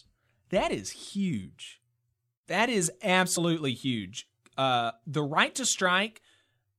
That is huge. That is absolutely huge. Uh, the right to strike